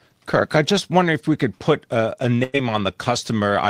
Kirk, I just wonder if we could put a, a, name on the customer.